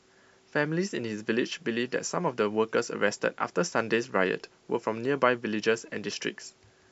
families in his village believe that some of the workers arrested after Sunday's riot were from nearby villages and districts